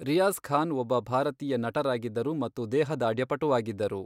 ರಿಯಾಜ್ ಖಾನ್ ಒಬ್ಬ ಭಾರತೀಯ ನಟರಾಗಿದ್ದರು ಮತ್ತು ದೇಹದಾರ್ಢ್ಯಪಟುವಾಗಿದ್ದರು.